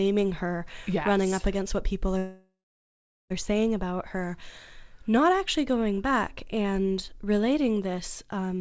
blaming her, yes. running up against what people are saying about her, not actually going back and relating this um,